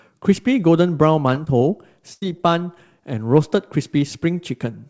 Crispy Golden Brown Mantou Xi Ban and Roasted Crispy Spring Chicken